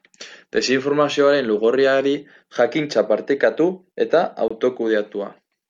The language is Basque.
Desinformazioaren lugorriari, jakintza partekatu eta autokudeatua.